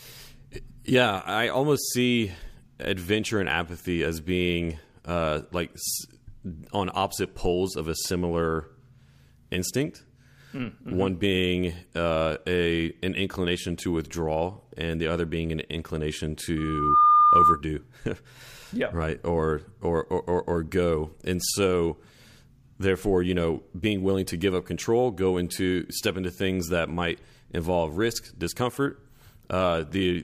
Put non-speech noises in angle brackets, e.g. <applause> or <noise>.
Yeah, I almost see adventure and apathy as being uh, like on opposite poles of a similar instinct mm-hmm. one being uh, a an inclination to withdraw, and the other being an inclination to overdo, <laughs> yeah, right, or, or or, or or go, and so therefore, you know, being willing to give up control, go into step into things that might involve risk, discomfort. Uh, the